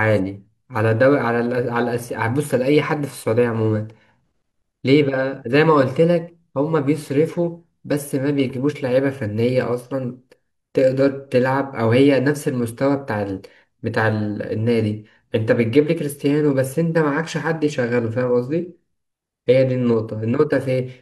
عالي على دوري على ال- على الأس- بص لاي حد في السعوديه عموما ليه بقى زي ما قلت لك هما بيصرفوا بس ما بيجيبوش لعيبة فنية أصلا تقدر تلعب أو هي نفس المستوى بتاع ال... بتاع ال- النادي أنت بتجيب لي كريستيانو بس أنت معكش حد يشغله فاهم قصدي؟ هي دي النقطة النقطة في إيه؟